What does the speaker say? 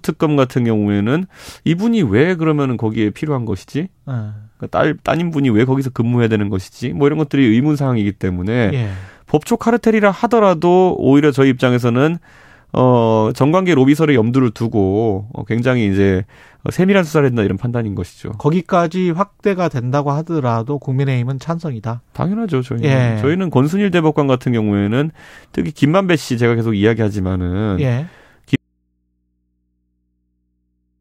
특검 같은 경우에는 이분이 왜 그러면은 거기에 필요한 것이지? 네. 그러니까 딸 따님분이 왜 거기서 근무해야 되는 것이지? 뭐 이런 것들이 의문 사항이기 때문에 예. 법조 카르텔이라 하더라도 오히려 저희 입장에서는 어 정관계 로비설에 염두를 두고 어, 굉장히 이제 어, 세밀한 수사를 했나 이런 판단인 것이죠. 거기까지 확대가 된다고 하더라도 국민의힘은 찬성이다. 당연하죠. 저희는 예. 저희는 권순일 대법관 같은 경우에는 특히 김만배 씨 제가 계속 이야기하지만은 예.